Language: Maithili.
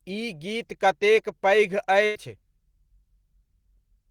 ई गीत कतेक पैघ अछि?